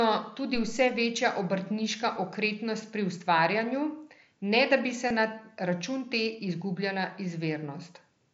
tudi vse večja obrtniška okretnost pri ustvarjanju, ne da bi se na račun te izgubljala izvirnost?